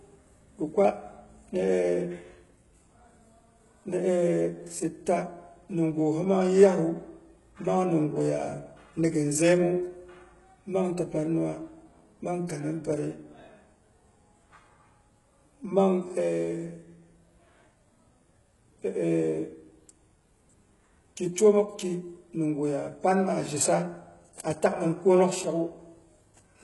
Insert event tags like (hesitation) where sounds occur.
gɨ kwa ni (hesitation) shita nimgu hinmang yiyahu, mang nimguya nigin zeemu, mang taparnuwa, mang kanampan, (hesitation) mang (hesitation) ki twomokki nimguya pan maa zhisa atakmin kwonok shokgwu